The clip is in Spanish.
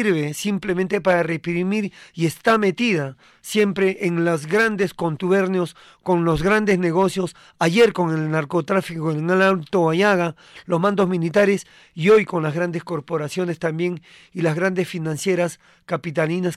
sirve simplemente para reprimir y está metida siempre en los grandes contubernios, con los grandes negocios, ayer con el narcotráfico en el Alto Ayaga, los mandos militares y hoy con las grandes corporaciones también y las grandes financieras capitalinas